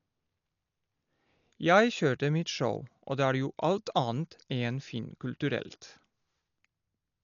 - Jeg kjørte mitt show, og det er jo alt annet enn finkulturelt.